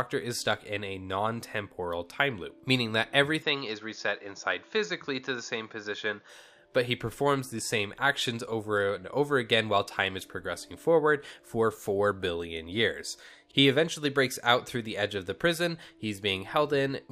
Doctor is stuck in a non temporal time loop, meaning that everything is reset inside physically to the same position, but he performs the same actions over and over again while time is progressing forward for 4 billion years. He eventually breaks out through the edge of the prison he's being held in,